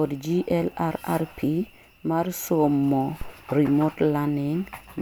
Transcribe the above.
kod GLRRP mar somo remote learning